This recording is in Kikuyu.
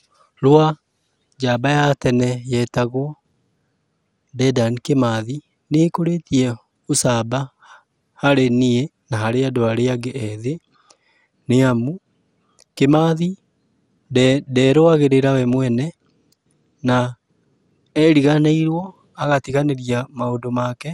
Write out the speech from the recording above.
rwa, njamba ya tene, yetagũo Dedan Kĩmathi, nĩĩkũrĩtie ũcamaba harĩ niĩ na harĩ andũa arĩa angĩ ethĩ, nĩamu, Kĩmathi nderũagĩrĩra we mwene, na eriganĩirũo, agatiganĩria maũndũ make,